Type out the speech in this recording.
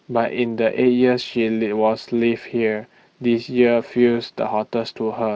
but in the eight years she live was live here this year feels the hottest to her